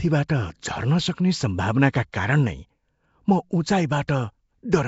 माथिबाट झर्न सक्ने सम्भावनाका कारण नै म उचाईँबाट